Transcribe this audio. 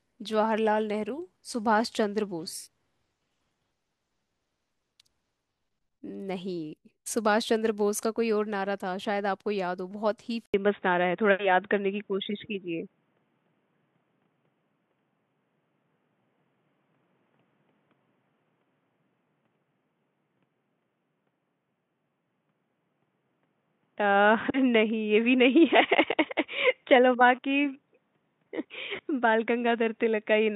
जवाहरलाल नेहरू सुभाष चंद्र बोस नहीं सुभाष चंद्र बोस का कोई और नारा था शायद आपको याद हो बहुत ही फेमस नारा है थोड़ा याद करने की कोशिश कीजिए अ, नहीं ये भी नहीं है चलो बाकी बाल गंगाधर तिलक का ही